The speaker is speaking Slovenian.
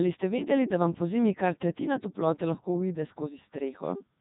Ali ste vedeli, da vam pozimi kar tretjina toplote lahko uide skozi streho?